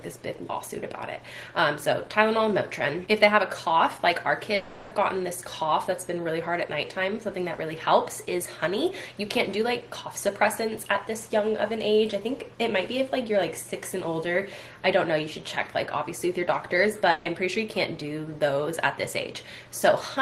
this big lawsuit about it. Um, so Tylenol Tylenol Motrin. If they have a cough, like our kids gotten this cough that's been really hard at nighttime, something that really helps is honey. You can't do like cough suppressants at this young of an age. I think it might be if like you're like six and older. I don't know, you should check like obviously with your doctors, but I'm pretty sure you can't do those at this age. So